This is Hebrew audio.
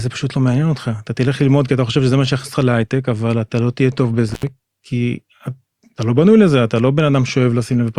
זה פשוט לא מעניין אותך. אתה תלך ללמוד כי אתה חושב שזה מה שיחס לך להייטק, אבל אתה לא תהיה טוב בזה, כי אתה לא בנוי לזה, אתה לא בן אדם שאוהב לשים לב